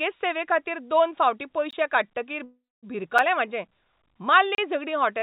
सेवेखातीर दोन फावटीं पयशे काडटकीर भिरकलें म्हाजें, माल्लीं झगडीं